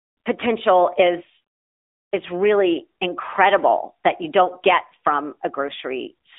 potential is is really incredible that you don't get from a grocery